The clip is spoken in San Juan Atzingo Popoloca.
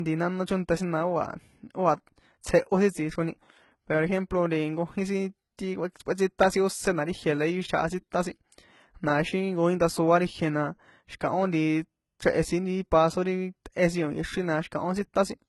nánó chónta sin na ó a̱ jehó ó a̱ tsjehŏ sin tsixroni por ejemplo nkojin sin ti kue kꞌuĕtsintan sin ósé na ri ijie na í xitjaha tsítan sin na ixi nkojin ndasoa ri ijie na xi̱kahón chréhe̱ sin ri paso ri tꞌé sin o̱ nkexrin na xi̱kahón tsítan sin